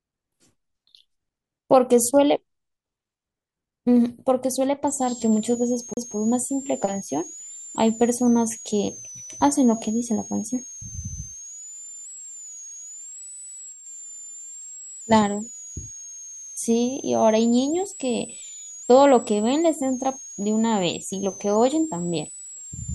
porque suele, ujú, porque suele pasar que muchas veces por una simple canción hay personas que hacen lo que dice la canción. Claro. Sí, y ahora hay niños que todo lo que ven les entra de una vez y lo que oyen también.